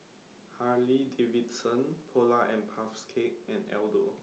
Harley Davidson Polar and Puffs Cakes and Aldo